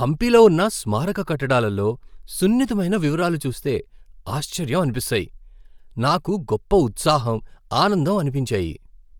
హంపీలో ఉన్న స్మారక కట్టడాలలో సున్నితమైన వివరాలు చూస్తే ఆశ్చర్యం అనిపిస్తాయి, నాకు గొప్ప ఉత్సాహం, ఆనందం అనిపించాయి.